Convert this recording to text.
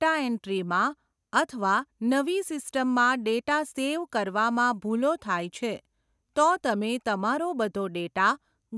એન્ટ્રીમાં અથવા નવી સિસ્ટમમાં ડેટા સેવ કરવામાં ભૂલો થાય છે, તો તમે તમારો બધો ડેટા